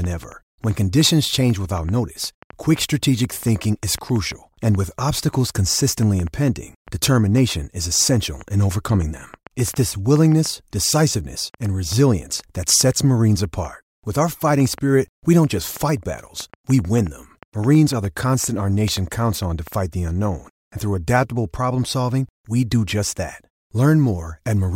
than ever. When conditions change without notice Quick strategic thinking is crucial, and with obstacles consistently impending, determination is essential in overcoming them. It's this willingness, decisiveness, and resilience that sets Marines apart. With our fighting spirit, we don't just fight battles, we win them. Marines are the constant our nation counts on to fight the unknown, and through adaptable problem solving, we do just that. Learn more at